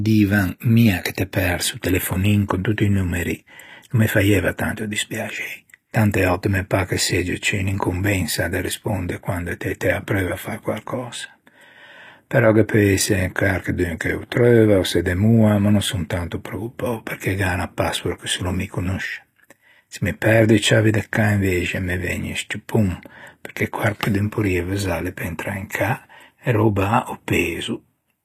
divan "mia che t'æ perso o telefonin con tutti i numeri" no me faieiva tanto despiaxei. Tante òtte me pâ ch'a segge ciù unn'incombensa de risponde quande t'ê t'ê apreuo à fâ quarcösa. Però ghe peu ëse quarchedun che ô treuva, o se demoa ma no son tanto preoccopou perché gh'é unna password che solo mi conoscio. Se me perdo e ciavi de cà invexe me vëgne un scciuppon perché quarchedun porrieiva usâle pe intrâ in cà e röbâ ò pezo.